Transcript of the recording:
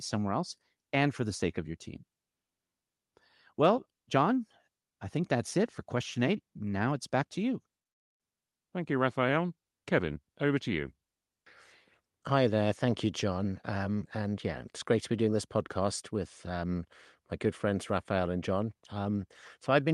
somewhere else and for the sake of your team. Well, John, I think that's it for question eight. Now it's back to you. Thank you, Raphael. Kevin, over to you. Hi there. Thank you, John. Um, and yeah, it's great to be doing this podcast with um, my good friends Raphael and John. Um, so I've been